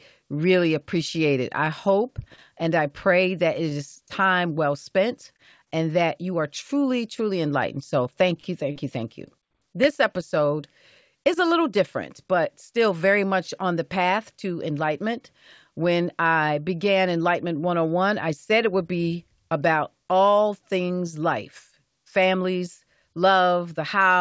really appreciate it. I hope and I pray that it is time well spent and that you are truly, truly enlightened. So thank you, thank you, thank you. This episode is a little different, but still very much on the path to enlightenment. When I began Enlightenment 101, I said it would be about all things life, families, love, the how,